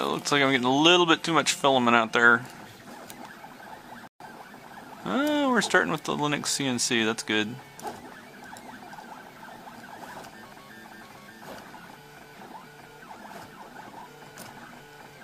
looks like I'm getting a little bit too much filament out there. Oh, we're starting with the Linux CNC, that's good.